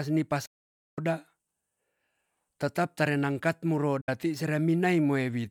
ni pasang roda tetap tarenangkat mu roda ti sera minai mo witu.